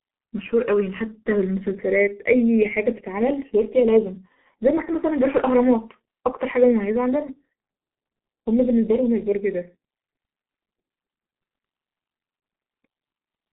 مشهور قوي يعني حتى المسلسلات أي حاجة بتتعمل في تركيا لازم زي ما احنا مثلا بنروح الأهرامات أكتر حاجة مميزة عندنا هما بالنسبة لهم البرج ده